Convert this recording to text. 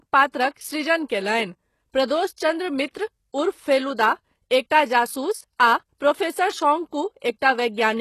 पात्रक सृजन कयलनि, प्रदोष चन्द्र मित्र उर्फ फेलुदा, एकटा जासूस, आ प्रोफेसर शौंकू, एकटा वैज्ञानिक।